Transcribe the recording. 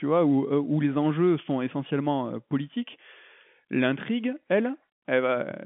tu vois, où, euh, les enjeux sont essentiellement euh, politiques, l'intrigue, elle,